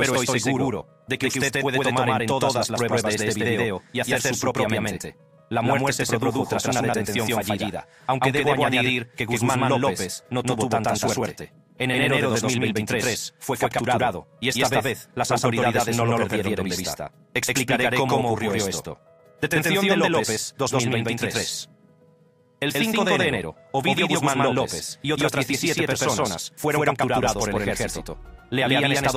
pero estoy seguro de que usted puede tomar en todas las pruebas de este video y hacer su propia mente. La muerte se produjo tras una detención fallida, aunque debo añadir que Guzmán López no tuvo tanta suerte. En enero de 2023 fue capturado y esta vez las autoridades no lo perdieron de vista. Explicaré cómo ocurrió esto. Detención de López, 2023. El 5 de enero, Ovidio Guzmán López y otras 17 personas fueron capturados por el ejército. Le habían